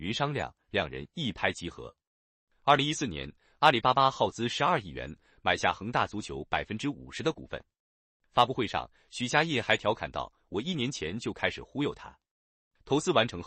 云商量，两人一拍即合。二零一四年。阿里巴巴耗资十二亿元买下恒大足球百分之五十的股份。发布会上，许家印还调侃道：“我一年前就开始忽悠他。”投资完成